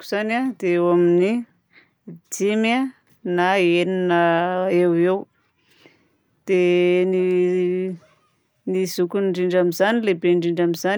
zany a dia eo amin'ny dimy na enina eo ho eo. Dia ny zokiny indrindra amin'izany, ny lehibe indrindra amin'izany,